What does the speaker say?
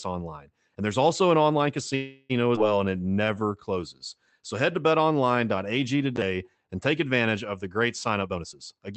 online. And there's also an online casino as well, and it never closes. So head to betonline.ag today and take advantage of the great sign up bonuses.